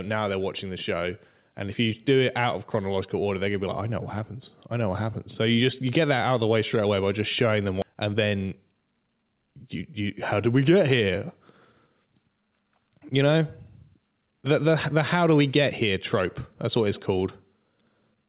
now they're watching the show. And if you do it out of chronological order, they're gonna be like, I know what happens. I know what happens. So you just you get that out of the way straight away by just showing them what and then you, you, how did we get here? You know, the, the, the how do we get here trope. That's what it's called.